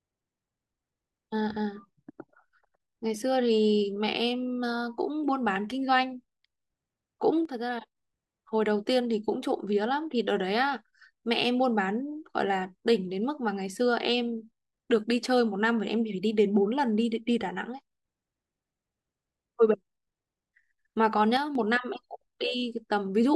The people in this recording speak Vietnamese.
à, à. Ngày xưa thì mẹ em ờ, cũng buôn bán kinh doanh, cũng thật ra là hồi đầu tiên thì cũng trộm vía lắm thì đợt đấy à, mẹ em buôn bán gọi là đỉnh đến mức mà ngày xưa em được đi chơi một năm phải em phải đi đến 4 lần đi đi Đà Nẵng ấy. Ôi, Mà còn nhá, một năm em cũng đi tầm ví dụ